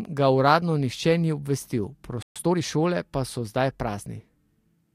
ga uradno nihče ni obvestil, prostori šole pa so zdaj prazni.